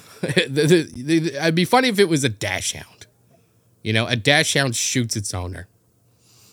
the, the, the, it'd be funny if it was a dachshund. You know, a dachshund shoots its owner.